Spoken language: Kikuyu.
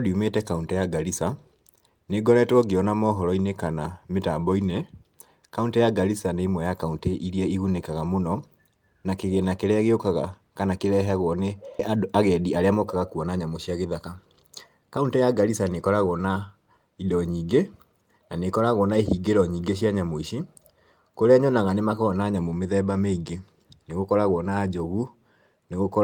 ndiumĩte kauntĩ ya Garissa, nĩ ngoretwo ngĩona mohoro-inĩ kana mĩtambo-inĩ, kauntĩ ya Garissa nĩ ĩmwe ya kauntĩ iria igunĩkaga mũno, na kĩgĩna kĩrĩa gĩũkaga kana kĩrehagwo nĩ agendi arĩa mokaga kuona nyamũ cia gĩthaka. Kauntĩ ya Garissa nĩ ĩkoragwo na indo nyingĩ, na nĩ ĩkoragwo na ihingĩro nyingĩ cia nyamũ ici, kũrĩa nyonaga nĩ makoragwo na nyamũ mĩthemba mĩingĩ, nĩ gũkoragwo na njogu, nĩ